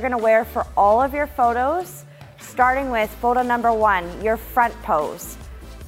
gonna wear for all of your photos, starting with photo number one, your front pose.